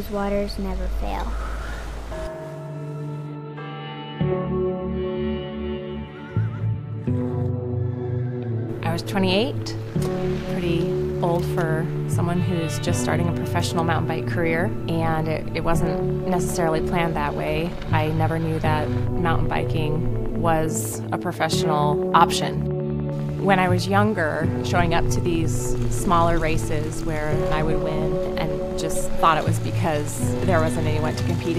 waters never fail. I was 28, pretty for someone who's just starting a professional mountain bike career, and it, it wasn't necessarily planned that way. I never knew that mountain biking was a professional option when I was younger, showing up to these smaller races where I would win and just thought it was because there wasn't anyone to compete